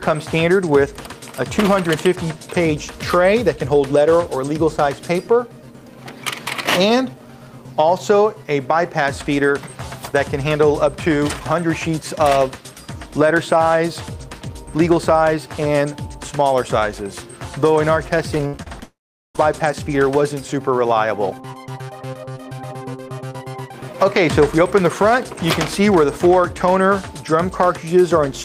comes standard with a 250 page tray that can hold letter or legal size paper, and also a bypass feeder that can handle up to 100 sheets of letter size, legal size, and smaller sizes. Though in our testing, bypass feeder wasn't super reliable. Okay, so if we open the front, you can see where the four toner drum cartridges are